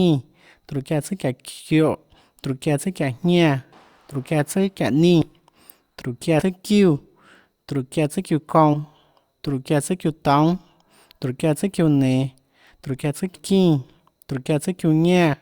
ñánã, tróhå çiáã tsùâ çiáhå jñínã. tróhå çiáã tsùâ çiáhå çióâ. tróhå çiáã tsùâ çiáhå jñánã, tróhå çiáã tsùâ çiáhå ñínâ, tróhå çiáã tsùâ çiúã, tróhå çiáã tsùâ çiúã kounã, tróhå çiáã tsùâ çiúã toúnâ, tróhå çiáã tsùâ nenå,